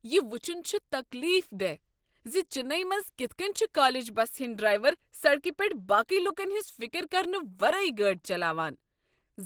یہ وٕچھن چھ تکلیف دہ ز چننے منٛز کتھ کٔنۍ چھ کالج بسہ ہنٛدۍ ڈرٛایور سڑکہ پٮ۪ٹھ باقٕے لوٗکن ہٕنٛز فکر کرنہٕ ورٲے گٲڑۍ چلاوان۔